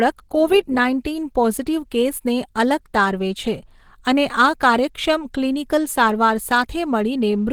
ઓળખ covid nineteen positive કેસને અલગ તારવે છે અને આ કાર્યક્ષમ ક્લિનિકલ સારવાર સાથે મળીને